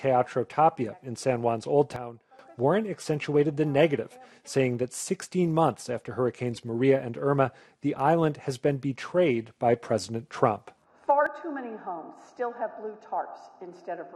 Teatro Tapia in San Juan's Old Town, Warren accentuated the negative, saying that 16 months after Hurricanes Maria and Irma, the island has been betrayed by President Trump. Far too many homes still have blue tarps instead of